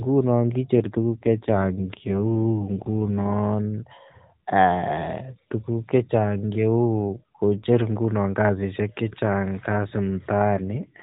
ngunon kicher tuguk chechang che uu ngunon eeh tuguk chechang che uu kocher ngunon kazishek chechang kazi mtaani